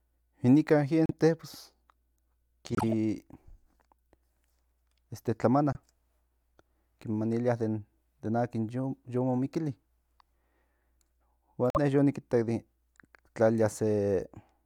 Nikan gente ki tlamana kin manilia akin den yo mo mikili huan ne yo nikitak ki tlalia